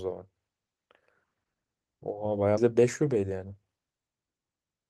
zaman. Oha baya Bizde 5 şubeydi yani.